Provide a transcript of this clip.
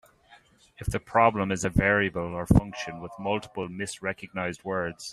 If the problem is a variable or function with multiple misrecognized words,